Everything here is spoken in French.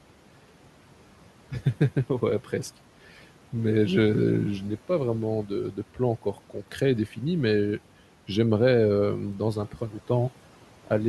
Ouais, presque. Mais je, je n'ai pas vraiment de, de plan encore concret défini, mais j'aimerais, euh, dans un premier temps, aller